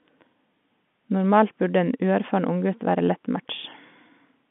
Normalt burde en uerfaren unggutt være lett match.